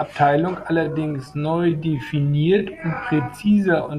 Abteilung allerdings neu definiert und präziser